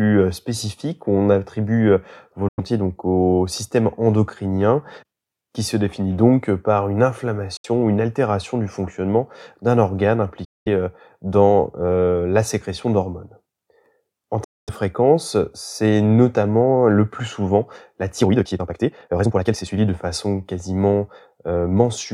plus euh, spécifique où on attribue euh, volontiers donc au système endocrinien qui se définit donc par une inflammation ou une altération du fonctionnement d'un organe impliqué dans la sécrétion d'hormones. En termes fréquence, c'est notamment le plus souvent la thyroïde qui est impactée, raison pour laquelle c'est suivi de façon quasiment mensuelle